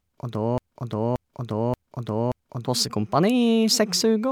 Og da Fossekompani i seks uker.